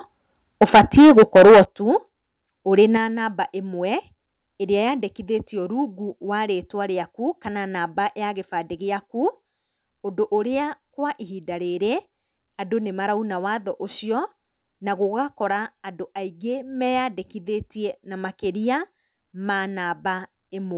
ũbatiĩ gũkorwo tu, ũrĩ na namba ĩmwe, ĩrĩa yandĩkithĩtio rungu wa rĩtwa rĩaku kana namba ya gĩbandĩ gĩaku, ũndũ ũrĩa kwa ihinda rĩrĩ, andũ nĩ marauna watho ucio, na gũgakora andũ aingĩ meyandĩkithĩtie na makĩria ma namba